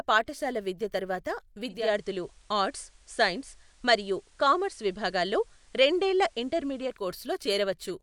పాఠశాల విద్య తర్వాత విద్యార్థులు ఆర్ట్స్, సైన్స్, మరియు కామర్స్ విభాగాల్లో రెండేళ్ల ఇంటర్మీడియట్ కోర్సులో చేరవచ్చు.